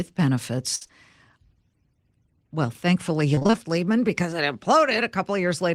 with benefits. Well, thankfully, you left Lehman because it imploded a couple of years later.